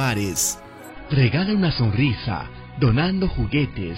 Pomares. Regala una sonrisa donando juguetes,